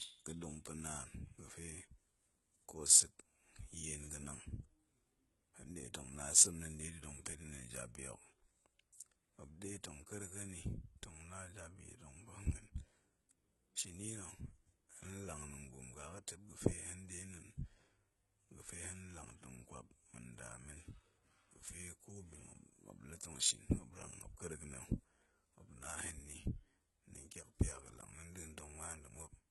ga̱ɗong pa̱ naan ga̱pe ko sek yen ga̱nang hen nɗe tong na tsem na̱ nɗe to tong pet yi nɗa̱a̱n jabbi hok, muop ɗe tong kerrek hen yi, tong na jabbi tong pa̱ nhen, shini nna̱, hen nla̱ng nɗaan selrum kaga̱tep, ga̱fe hen nɗe nɗa̱a̱n ga̱fe hen nlang to̱ nkwap ma̱nda men ga̱fe ko bi ma̱ ga̱fe muop la tong ghin muop rang muop kerrek na muop na hen nni nɗa̱a̱ tyak pya ga̱ lang hen tong mua nda̱ muop